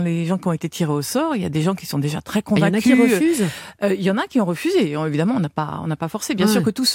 les gens qui ont été tirés au sort. Il y a des gens qui sont déjà très convaincus. Il y en a qui refusent. Euh, il y en a qui ont refusé. Évidemment, on n'a pas on n'a pas forcé. Bien sûr que tous ceux